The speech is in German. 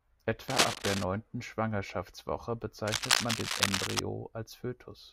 Etwa ab der neunten Schwangerschaftswoche bezeichnet man den Embryo als Fötus.